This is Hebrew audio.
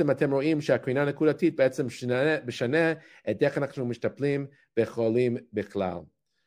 אתם רואים שהקרינה הנקודתית בעצם משנה, משנה את איך אנחנו משתפלים בחולים בכלל.